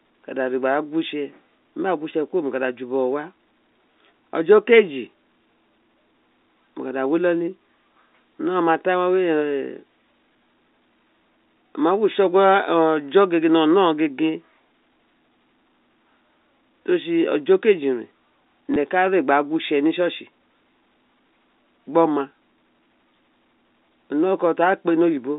éne ka gu wo itse énè ka da ju bọ wa ọjọ gègè ni ọnọron gege ti o tsi ojo okeji rén énè ka re gba guwo itse nel church ni gbí oma oné oruko tí a kpe ní owuni oyibo